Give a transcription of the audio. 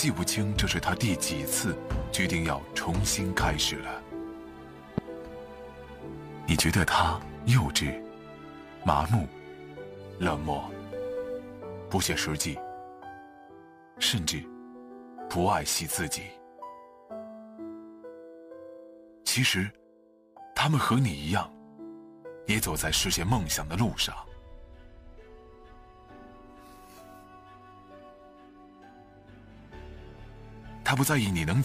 记不清这是他第几次决定要重新开始了。你觉得他幼稚、麻木、冷漠、不切实际，甚至不爱惜自己。其实，他们和你一样，也走在实现梦想的路上。他不在意你能